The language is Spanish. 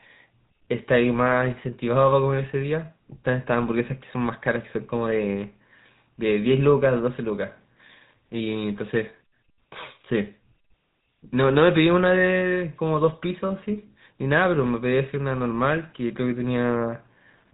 estáis más incentivado para comer ese día. Están estas hamburguesas que son más caras, que son como de, de 10 lucas, 12 lucas. Y entonces, sí. No, no me pedí una de como dos pisos así, ni nada, pero me pedí así una normal que creo que tenía,